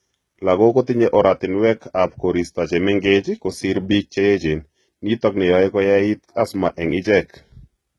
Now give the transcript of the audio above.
Lagok kotinye oratinwekab koristo chemeng'ech kosiir biik cheechen niton neyoe kayait asthma eng' ichek